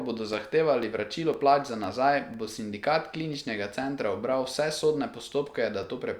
bodo zahtevali vračilo plač za nazaj, bo Sindikat Kliničnega centra ubral vse sodne postopke, da to